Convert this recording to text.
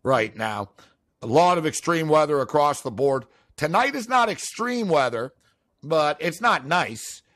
right now. A lot of extreme weather across the board. Tonight is not extreme weather, but it's not nice.